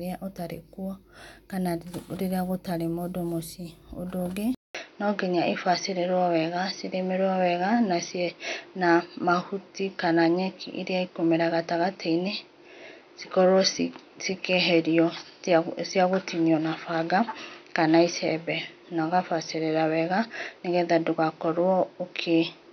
rĩrĩa ũtarĩ kũo, kana rĩrĩa gũtarĩ mũndũ mũciĩ. Ũndũ ũngĩ no nginya i ibacĩrĩrwo wega, cirĩmĩrwo wega na mahũtĩ kana nyekĩ irĩa ĩkũmera gatĩgatĩ-inĩ cikorwo cikĩeherĩo cia gũtĩnĩo na banga kana icembe, na ũgabacirĩra wega, nĩgetha ndũgakorwo ũkĩmũnya